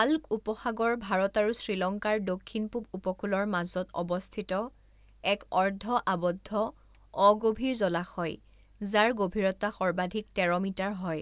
পাল্ক উপসাগৰ ভাৰত আৰু শ্ৰীলংকাৰ দক্ষিণ পূব উপকূলৰ মাজত অৱস্থিত এক অৰ্ধ আবদ্ধ অগভীৰ জলাশয় যাৰ গভীৰতা সৰ্বাধিক তেৰ মিটাৰ হয়।